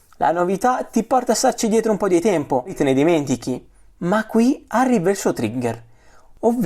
La novità ti porta a starci dietro un po' di tempo, te ne dimentichi. Ma qui arriva il suo trigger,